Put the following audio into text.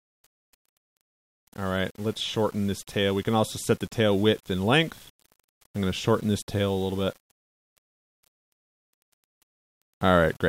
All right, let's shorten this tail. We can also set the tail width and length. I'm going to shorten this tail a little bit. All right, great.